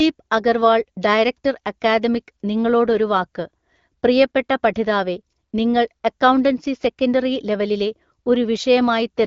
Agarwal director academic നിങ്ങളോടൊരു വാക്ക് പ്രിയപ്പെട്ട പഠിതാവെ നിങ്ങൾ അക്കൗണ്ടൻസി സെക്കൻണ്ടറി ലെവലിലെ ഒരു വിഷയമായി